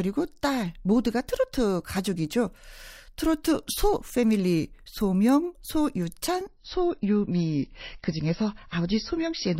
그리고 딸, 모두가 트로트 가족이죠. 트로트 소 패밀리 소명, 소유찬, 소유미 그 중에서 아버지 소명 씨의